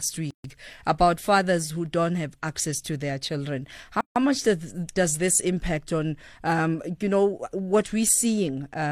last week about fathers who don't have access to their children. How much does, does this impact on, um, you know, what we're seeing